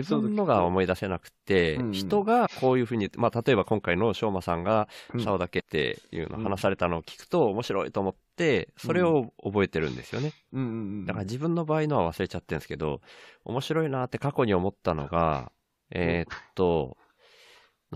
分のが思い出せなくて、うん、人がこういうふうに、まあ、例えば今回の翔馬さんが、シャオだけていうのを話されたのを聞くと面白いと思って、それを覚えてるんですよね。うん、だから自分の場合のは忘れちゃってるんですけど、面白いなって過去に思ったのが、えー、っと、な